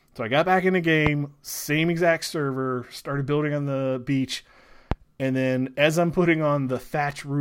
So I got back in the game, same exact server, started building on the beach. And then as I'm putting on the thatch roof